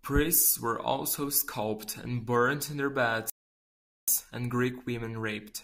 Priests were also scalped and burnt in their beds and Greek women raped.